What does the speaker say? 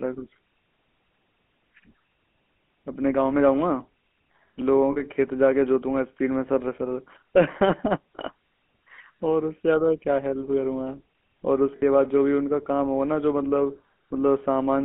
रहा कुछ अपने गांव में जाऊंगा लोगों खेत जाके जोतूंगा स्पीड में सर सर और उससे ज्यादा क्या हेल्प करूंगा और उसके बाद जो भी उनका काम होगा ना जो मतलब मतलब सामान